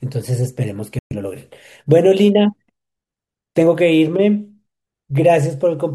entonces esperemos que lo logren. Bueno, Lina, tengo que irme. Gracias por el